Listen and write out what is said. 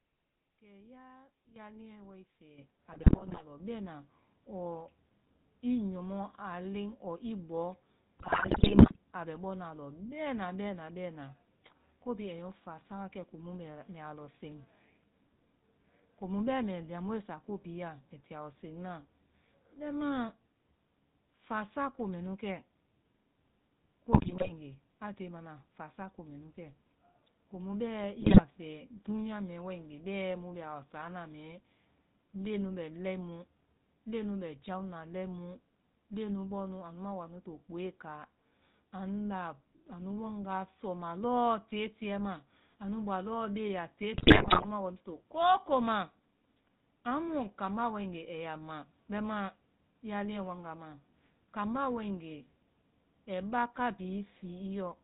kɛ ya ya leŋɛ wae fɛɛ a bɛ bɔnaã lɔ bɛna, ɔɔ i nyɔmɔ aa leŋ, ɔɔ i bɔ aa leŋ a bɛ bɔnaã lɔ bɛ́ɛna bɛ́ɛna bɛɛna, ko bhíí a yɛŋ fáa sá wa kɛ komu bɛa mbɛ a lɔ seŋ. komu bɛ́ɛ mbɛ liamboe sa ko bhíí ya mbɛ ti a lɔ seŋnaã. bɛimaã, fáa sa ko mɛnu kɛ. Ko bhíí wáégee a tiye mana fáa sa ko mɛnu kɛ. Komu bɛ́ɛ i yaa fɛɛ dúúnya mɛɛ wáégee bɛ́ɛ mu bɛ a lɔ sáana mɛ́ɛ, leŋɛ nu bɛ lɛimu, leŋɛ nu bɔɔ nu anu ma woo anuĩ to kpooe káa, anda anu waŋga sɔɔma lɔɔ téetiɛ ma, anu ma woo anuĩ to kóoko ma. Ámu kambá wáégee ɛɛ ya ma, bɛimaã, ya leŋɛ waŋga ma, kambá wáégee ɛi bááká bhíí fii i yɔ